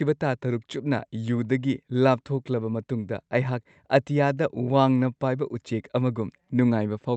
ꯊꯥ ꯶ ꯆꯨꯞꯅ ꯌꯨꯗꯒꯤ ꯂꯥꯞꯊꯣꯛꯂꯕ ꯃꯇꯨꯡꯗ ꯑꯩꯍꯥꯛ ꯑꯇꯤꯌꯥꯗ ꯋꯥꯡꯅ ꯄꯥꯏꯕ ꯎꯆꯦꯛ ꯑꯃꯒꯨꯝ ꯅꯨꯉꯥꯏꯕ